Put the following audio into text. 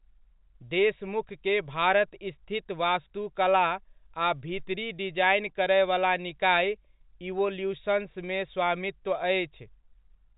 देशमुख के भारत स्थित वास्तुकला आ भीतरी डिजाइन करयवला निकाय 'इवोल्यूशंस' मे स्वामित्व अछि।